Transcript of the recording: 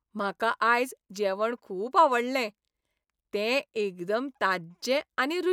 म्हाका आयज जेवण खूब आवडलें. तें एकदम ताज्जें आनी